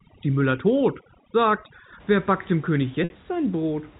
die Müller tot, sagt wer backt dem König jetzt sein Brot?